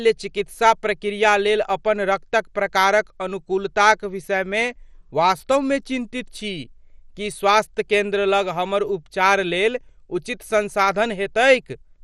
चिकित्सा प्रक्रियाक लेल अपन रक्तक प्रकारक अनुकूलताक विषयमे वास्तवमे चिन्तित छी। की स्वास्थ्य केन्द्र लग हमर उपचार लेल उचित संसाधन हेतैक ?